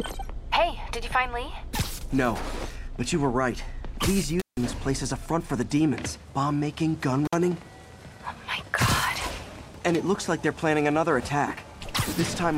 Hey, did you find Li? No, but you were right. Li's using this place as a front for the demons. Bomb making, gun running. Oh my god. And it looks like they're planning another attack. This time